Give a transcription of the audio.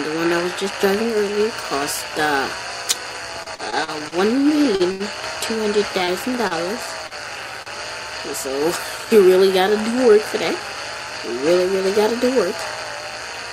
the one I was just driving earlier cost uh, uh $1,200,000. So... You really gotta do work for that. You really, really gotta do work.